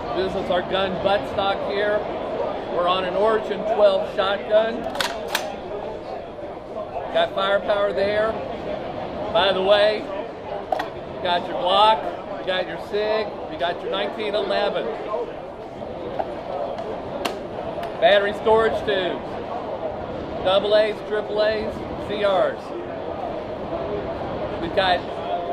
This is our gun buttstock here. We're on an Origin 12 shotgun. Got firepower there. By the way, you got your Glock, you got your SIG, you got your 1911. Battery storage tubes, double A's, triple A's, CRs. We've got